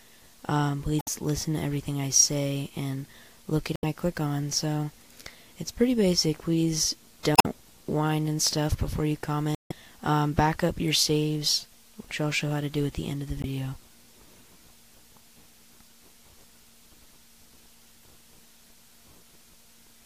Um, please just listen to everything I say and look at I click on. So it's pretty basic. Please don't whine and stuff before you comment. Um, back up your saves, which I'll show how to do at the end of the video.